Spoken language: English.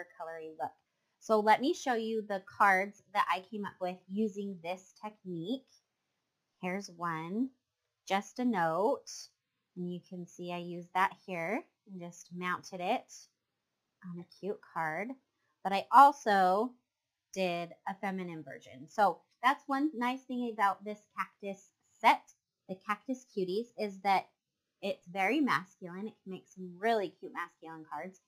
watercolory look. So let me show you the cards that I came up with using this technique. Here's one, just a note. And you can see I used that here and just mounted it on a cute card. But I also did a feminine version. So that's one nice thing about this cactus set, the Cactus Cuties, is that it's very masculine. It can make some really cute masculine cards,